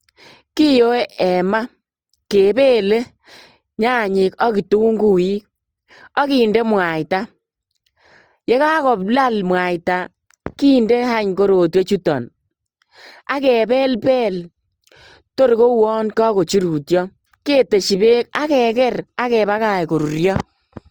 Kiyoe en ma kepele nyanyik ak kitunguik ak kinde mwaita. Yegagolal mwaita kindeany korotwechuton ak kepelpel torkouan kagochurutyo, ketesyi beek ak keger ak kepagach koruryo.